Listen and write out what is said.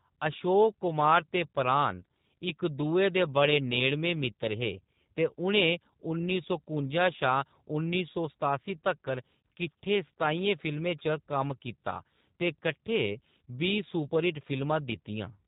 अशोक कुमार ते प्राण इक-दुए दे बड़े नेडमें मित्तर हे ते उʼनें उन्नी सौ कुं'जा शा उन्नी सौ सतासीं तक्कर कट्ठे सताइयें फिल्में च कम्म कीता ते कट्ठे बीह् सुपरहिट फिल्मां दित्तियां।